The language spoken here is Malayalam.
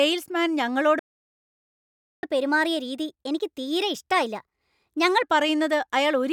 സെയിൽസ് മാൻ ഞങ്ങളോട് പെരുമാറിയ രീതി എനിക്ക് തീരെ ഇഷ്ടായില്ല, ഞങ്ങൾ പറയുന്നത് അയാൾ